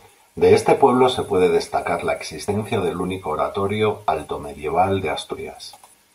De este pueblo se puede destacar la existencia del único oratorio altomedieval de Asturias.